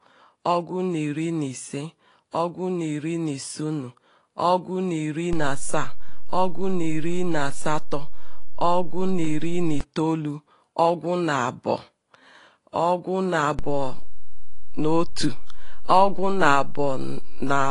Ogwu nu rina ono eri re ato Ogwu nu rinu isie erina aro Ogwu nu rinu isienu erina isi Ogwu nu rina asa ogwu nu rira asa asato arina asato ogwu na rinu erinu etolu etolu ogwu ogwune abo ogwunu otu ogwura abo nu